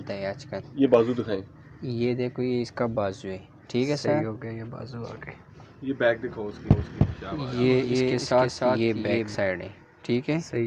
है आजकल ये बाजू दिखाएं ये देखो ये इसका बाजू है ठीक है सही हो गया ये बाजू आ गए ये बैक देखो उसकी ये इसके साथ ये बैक साइड है ठीक है सही